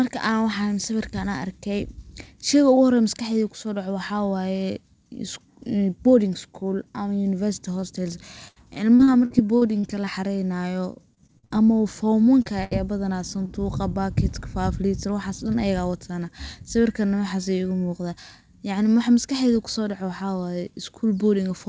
marka aan waxaan sawirkaan aan arkay, sheyga ugu hore oo maskaxdeyda kusoo dhace waxa waye boarding school ama university hostels . Ilmaha marki boarding ka la xareynayo ama uu form one ka yahay ayaa badanaa sanduuq, bucket ka ,five litre waxaas dhan ayagaa watanaa ,sawirkan na waxaas ayaa iiga muuqdaa. Yacni waxa maskaxdeyda kusoo dhaco waxa waye iskuul boarding ah oo